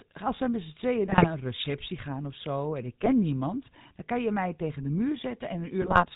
als we met z'n tweeën naar een receptie gaan of zo en ik ken niemand, dan kan je mij tegen de muur zetten en een uur later